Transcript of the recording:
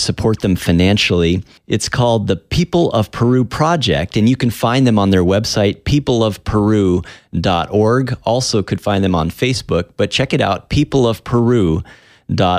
support them financially, it's called the People of Peru Project, and you can find them on their website, peopleofperu.org. Also, could find them on Facebook, but check it out, peopleofperu.org.